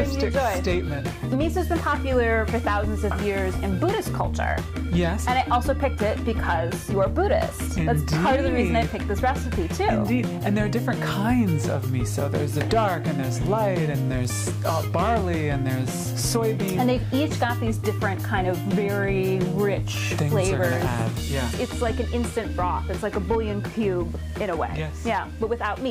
statement. Miso's been popular for thousands of years in Buddhist culture. Yes. And I also picked it because you're Buddhist. Indeed. That's part of the reason I picked this recipe too. Indeed. And there are different kinds of miso. There's the dark and there's light and there's uh, barley and there's soybean. And they've each got these different kind of very rich Things flavors. Add, yeah. It's like an instant broth. It's like a bouillon cube in a way. Yes. Yeah, but without meat.